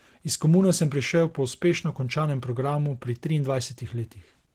Iz komune sem prišel po uspešno končanem programu pri triindvajsetih letih.